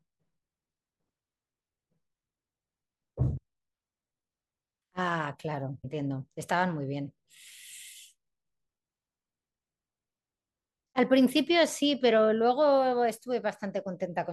Ah, claro, entiendo. Estaban muy bien. Al principio sí, pero luego estuve bastante contenta con